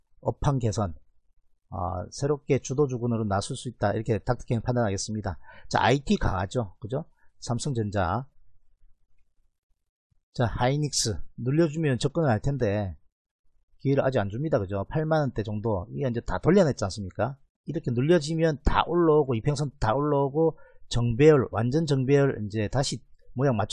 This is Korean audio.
업황 개선 어, 새롭게 주도주권으로 나설 수 있다 이렇게 닥터킹 판단하겠습니다. 자 IT 강하죠. 그죠? 삼성전자 자 하이닉스 눌려주면 접근을 할 텐데 기회를 아직 안 줍니다. 그죠? 8만원대 정도. 이게 이제 다 돌려냈지 않습니까? 이렇게 눌려지면 다 올라오고, 이평선 다 올라오고, 정배열, 완전 정배열, 이제 다시 모양 맞춰,